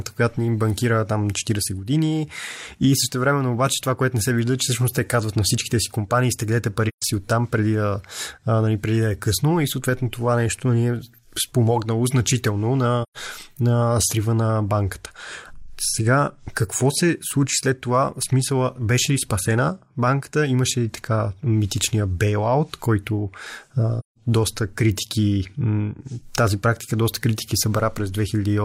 която ни банкира там 40 години и също но обаче това, което не се вижда, е, че всъщност те казват на всичките си компании, изтеглете парите си оттам преди да, а, нали, преди да е късно и съответно това нещо ние спомогнало значително на, на срива на банката. Сега, какво се случи след това? в Смисъла, беше ли спасена банката? Имаше ли така митичния бейлаут, който а, доста критики, тази практика доста критики събра през 2008